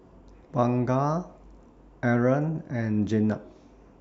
Bunga Aaron and Jenab